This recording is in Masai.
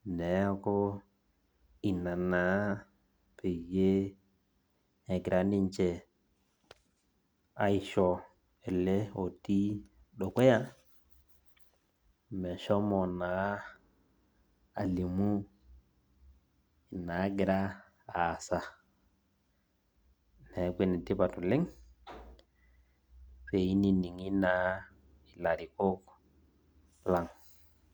neeku ina naa peyie egira ninche aisho ele otii dukuya, meshomo naa alimu inaagira aasa. Neeku enetipat oleng, peinining'i naa ilarikok lang'.